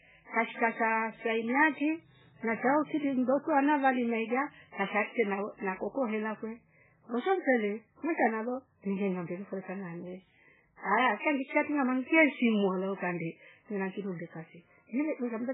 kashikaa saa imi atri na chao kili nndo vana vali maa ila kasha atre na koko he lakwe. osho mfele mwesha nalo ini ngeenywa mbeke fo lekan naani we aah si ngichie haatri ng'ama ngesimua oh kande sia